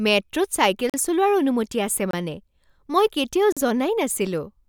মেট্ৰ'ত cycle চলোৱাৰ অনুমতি আছে মানে। মই কেতিয়াও জনাই নাছিলোঁ।